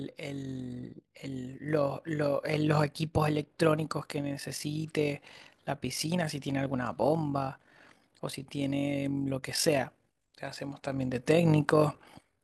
el- el- lo- lo- el- los equipos electrónicos que necesite la piscina, si tiene alguna bomba o si tiene lo que sea. Hacemos también de técnicos,